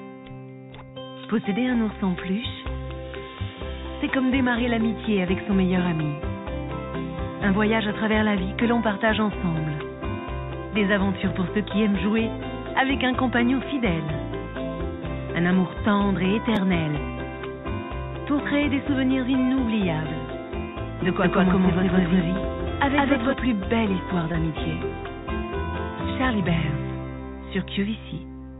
Posséder un ours en peluche, c'est comme démarrer l'amitié avec son meilleur ami. Un voyage à travers la vie que l'on partage ensemble. Des aventures pour ceux qui aiment jouer avec un compagnon fidèle. Un amour tendre et éternel pour créer des souvenirs inoubliables. De quoi commencer votre vie avec votre plus belle histoire d'amitié. Charlie Bears sur QVC.